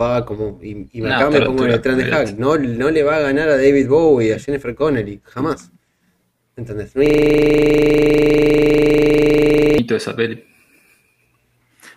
va como. Y, me el tren de Hack. No, le va a ganar a David Bowie, a Jennifer Connelly, jamás. ¿Entendés? No hay hito esa peli.